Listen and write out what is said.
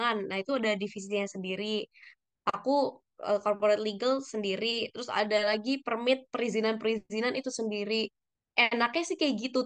Nah, itu ada divisinya sendiri. Aku eh, corporate legal sendiri, terus ada lagi permit, perizinan-perizinan itu sendiri. Enaknya sih kayak gitu,